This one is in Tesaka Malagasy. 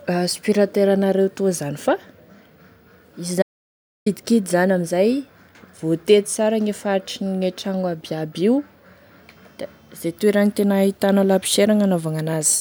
aspirateur anareo toa zany fa izy sikidikidy zany amin'izay voatety sara gne faritrigne tragno abiaby io da izay toeragny tena ahitanao laposiera no hanaovana an'azy.